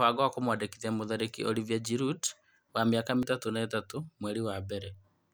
mũbango wa kũmwandĩkithia mũtharĩkĩri Olivia Ngirundi wa mĩaka mĩrongo-ĩtatũ na ĩtatu mweri wa mbere.